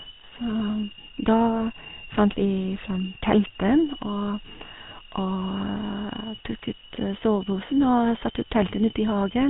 Så da fant vi fram teltet, og og tok ut soveposen og satt ut telten uti hagen.